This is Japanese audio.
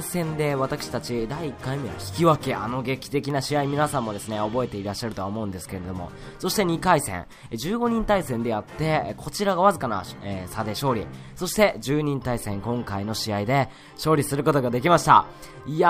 戦で私たち第1回目は引き分けあの劇的な試合皆さんもですね覚えていらっしゃるとは思うんですけれどもそして2回戦15人対戦でやってこちらがわずかな、えー、差で勝利そして10人対戦今回の試合で勝利することができましたいや